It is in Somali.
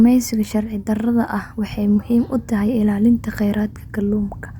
kalluumeysiga sharci darrada ah waxay muhiim u tahay ilaalinta kheyraadka kalluunka.